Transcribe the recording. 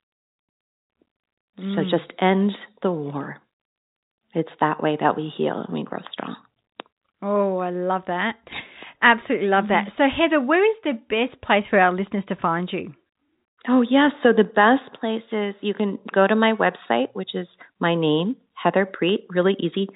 Mm. So hmm. just end the war. It's that way that we heal and we grow strong. Oh, I love that. Absolutely love that. Mm-hmm. So, Heather, where is the best place for our listeners to find you? Oh, yes. Yeah. So, the best place is you can go to my website, which is my name, Heather Prete, really easy,